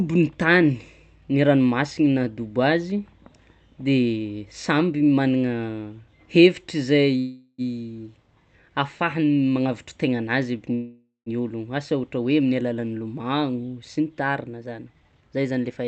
ny tany ny ragnomasiny nahadobo azy de samby magnana hevitry zay afahany magnavotro tenanazy ny ologno asa ohatra hoe amin'ny alalan'ny lomano sy ny tariny na zany zay zany le